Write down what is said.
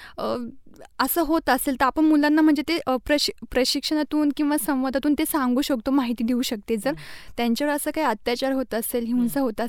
असं होत असेल तर आपण मुलांना म्हणजे ते प्रश प्रशिक्षणातून किंवा संवादातून ते सांगू शकतो माहिती देऊ शकते जर त्यांच्यावर असं काही अत्याचार होत असेल हिंसा होत